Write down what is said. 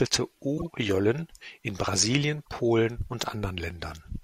O-Jollen in Brasilien, Polen und anderen Ländern.